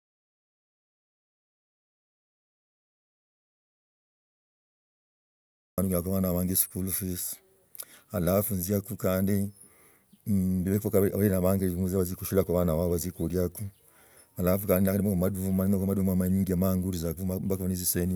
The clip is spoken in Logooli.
Mara abana banja school fees. Halafu nziaku gandi mbiliki abina banije tzinguza bakhe kushira abana babe bachie khuliako halafu kandi ndakanima amaduma, amaduma amanji mala ngulitzaks mbaku na tsisinzi